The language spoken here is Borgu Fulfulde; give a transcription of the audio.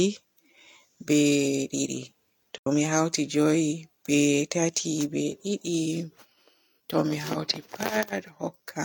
be didi. mi hauti joowi be tati be didi to mi hauti pat hokkan